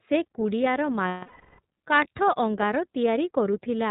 ସେ କୁଡ଼ିଆର କାଠଅଙ୍ଗାର ତିଆରି କରୁଥିଲା ।